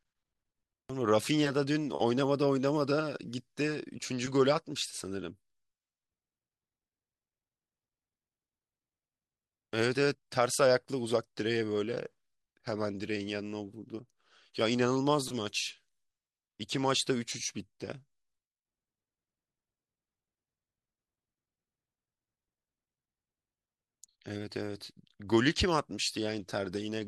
Sonra Rafinha da dün oynamada oynamada gitti. Üçüncü golü atmıştı sanırım. Evet evet ters ayaklı uzak direğe böyle hemen direğin yanına vurdu. Ya inanılmaz maç. İki maçta üç üç bitti. Evet evet. Golü kim atmıştı ya Inter'de? Yine